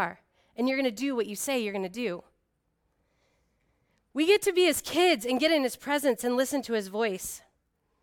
are, and you're going to do what you say you're going to do. We get to be his kids and get in his presence and listen to his voice.